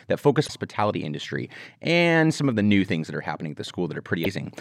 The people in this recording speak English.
that focus hospitality industry and some of the new things that are happening at the school that are pretty amazing.